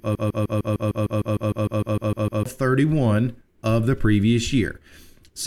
1231 of the previous year.